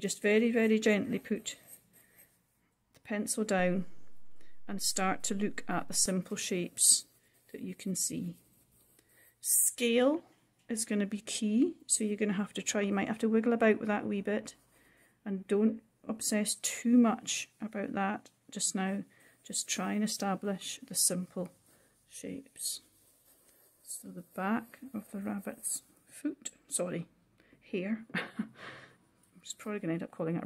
just very, very gently put the pencil down and start to look at the simple shapes that you can see. Scale is going to be key, so you're going to have to try, you might have to wiggle about with that wee bit and don't obsess too much about that just now. Just try and establish the simple shapes. So the back of the rabbit's foot, sorry, here. She's probably going to end up calling it a